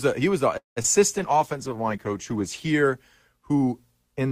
a he was the assistant offensive line coach who was here, who in